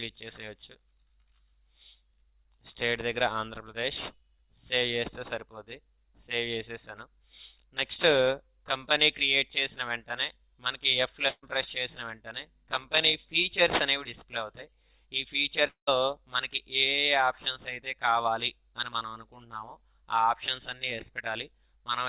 ఇచ్చేసేయచ్చు state దగ్గర Andhra Pradesh save చేస్తే సరిపోద్ది సేవ్ చేసేసాను నెక్స్ట్ కంపెనీ క్రియేట్ చేసిన వెంటనే మనకి ఎఫ్ లెవెన్ ప్రెస్ చేసిన వెంటనే కంపెనీ ఫీచర్స్ అనేవి డిస్ప్లే అవుతాయి ఈ ఫీచర్స్లో మనకి ఏ ఆప్షన్స్ అయితే కావాలి అని మనం అనుకుంటున్నామో ఆ ఆప్షన్స్ అన్నీ వేసి పెట్టాలి మనం